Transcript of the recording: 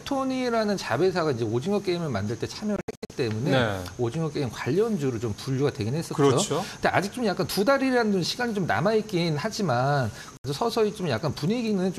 토니라는 자회사가 이제 오징어 게임을 만들 때 참여를 했기 때문에 네. 오징어 게임 관련주로 좀 분류가 되긴 했었죠. 그렇죠. 근데 아직 좀 약간 두 달이라는 시간이 좀 남아 있긴 하지만 그래도 서서히 좀 약간 분위기는 좀